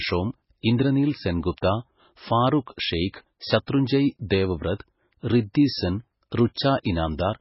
Shome, Indraneil Sengupta, Farooq Sheikh, Shatrunjay Devvrat, Riddhi Sen, Rucha Inamdar,